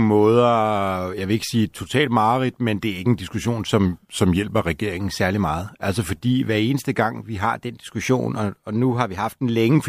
måder, jeg vil ikke sige totalt mareridt, men det er ikke en diskussion, som, som hjælper regeringen særlig meget. Altså fordi hver eneste gang, vi har den diskussion, og, og nu har vi haft den længe,